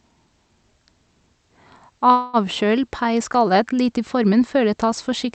Avkjøl paiskallet litt i formen før det tas forsiktig